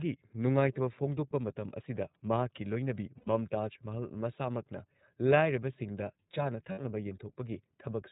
ꯅꯨꯡꯉꯥꯢꯇꯕ ꯐꯣꯛꯗꯣꯛꯄ ꯃꯇꯝ ꯑꯁꯤꯗ ꯃꯍꯥꯛꯀꯤ ꯂꯣꯏꯅꯕꯤ ꯃꯝꯇꯥꯖ ꯃꯍꯜ ꯃꯁꯥꯃꯛꯅ ꯂꯥꯏꯔꯕꯁꯤꯡꯗ ꯆꯥꯅ ꯊꯛꯅꯕ ꯌꯦꯟꯊꯣꯛꯄꯒꯤ ꯊꯕꯛꯁꯤꯡ